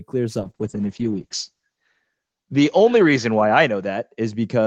clears up within a few weeks. The only reason why I know that is because